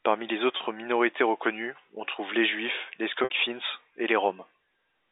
Parmi les autres minorités reconnues, on trouve les juifs, les Skogfinns et les Roms.